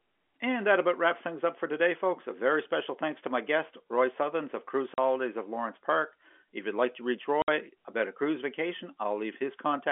And that about wraps things up for today, folks. A very special thanks to my guest, Roy Southerns of Cruise Holidays of Lawrence Park. If you'd like to reach Roy about a cruise vacation, I'll leave his contact